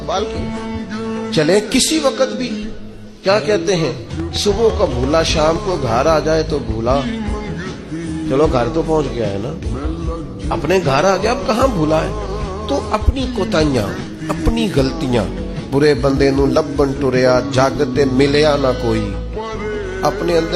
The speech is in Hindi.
इस्तकबाल किया चले किसी वक्त भी क्या कहते हैं सुबह का भूला शाम को घर आ जाए तो भूला चलो घर तो पहुंच गया है ना अपने घर आ गया अब कहा भूला है तो अपनी कोताइया अपनी गलतियां बुरे बंदे लबन टुरया जागत मिलया ना कोई अपने अंदर